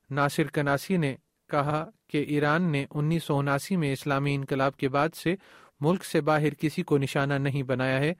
ناصر کناسی نے کہا کہ ایران نے انیس سو اناسی میں اسلامی انقلاب کے بعد سے ملک سے باہر کسی کو نشانہ نہیں بنایا ہے